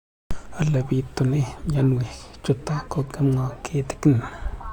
Ole pitune mionwek chutok ko kimwau kitig'�n